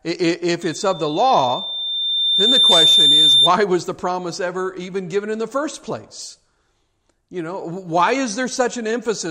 if it's of the law, then the question is, why was the promise ever even given in the first place? You know, why is there such an emphasis